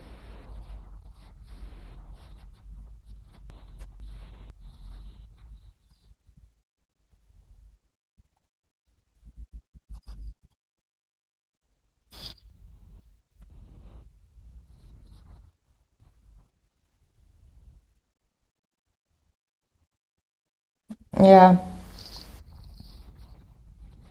ja.